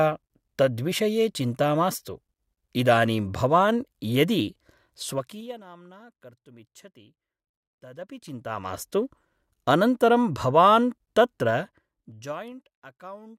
तद्विषये चिन्ता मास्तु इदानीं भवान् यदि स्वकीयनाम्ना कर्तुमिच्छति तदपि चिन्ता मास्तु अनन्तरं भवान् तत्र जोयिण्ट् अकौण्ट्